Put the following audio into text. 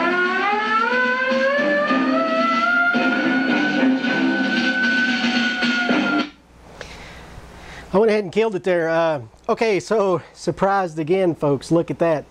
I went ahead and killed it there. Uh, okay, so surprised again, folks. Look at that,